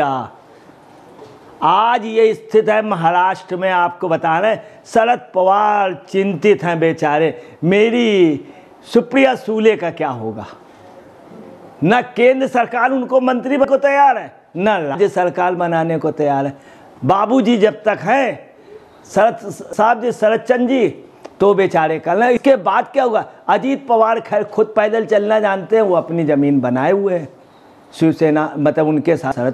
आज ये स्थित है महाराष्ट्र में आपको बता रहे हैं शरद पवार चिंतित हैं बेचारे मेरी सुप्रिया सूले का क्या होगा न केंद्र सरकार उनको मंत्री को तैयार है न राज्य सरकार बनाने को तैयार है बाबूजी जब तक हैं शरद साहब जी शरद चंद जी तो बेचारे कर इसके बाद क्या होगा अजीत पवार खैर खुद पैदल चलना जानते हैं वो अपनी ज़मीन बनाए हुए हैं शिवसेना मतलब उनके साथ शरद